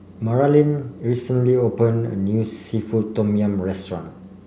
Maralyn recently opened a new seafood Tom Yum restaurant